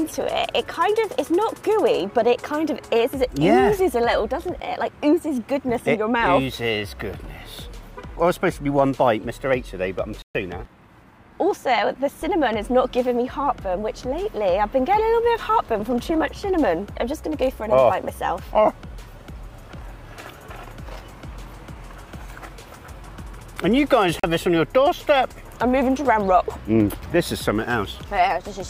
into it, it kind of, it's not gooey, but it kind of is. It yeah. oozes a little, doesn't it? Like oozes goodness in your mouth. oozes goodness. Well, I was supposed to be one bite, Mr. H today, but I'm two now. Also, the cinnamon is not giving me heartburn, which lately I've been getting a little bit of heartburn from too much cinnamon. I'm just going to go for another oh. bite myself. Oh. And you guys have this on your doorstep. I'm moving to Round Rock. Mm, this is something else. Yeah, this is